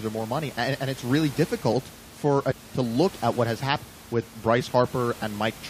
or more money. And, and it's really difficult for a to look at what has happened with Bryce Harper and Mike